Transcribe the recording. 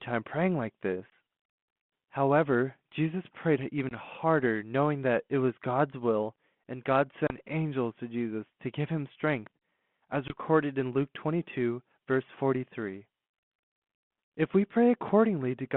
time praying like this. However, Jesus prayed even harder, knowing that it was God's will, and God sent angels to Jesus to give him strength as recorded in Luke 22, verse 43. If we pray accordingly to